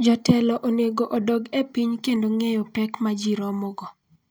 Jotelo onego odog e piny kendo ng'eyo pek ma ji romogo.